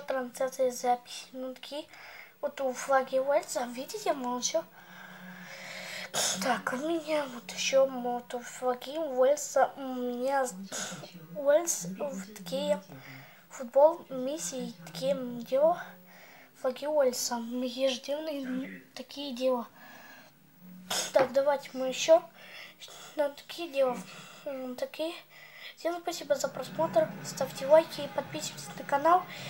трансляции записи. нутки вот у флаги Уэльса, видите, молчу. Так, у а меня вот еще вот у флаги Уэльса, у меня Уэльс вот такие футбол, миссии, такие дела. Флаги Уэльса, ежедневные такие дела давайте мы еще на такие дела. Такие. Всем спасибо за просмотр. Ставьте лайки и подписывайтесь на канал.